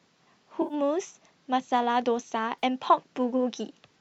Hummus Masala Dosa and Pork Bulgogi